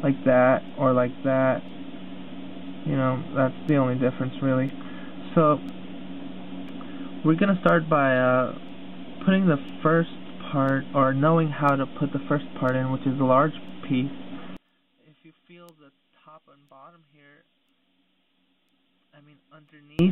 like that or like that you know that's the only difference really so we're gonna start by uh, putting the first part or knowing how to put the first part in which is the large piece if you feel the top and bottom here I mean underneath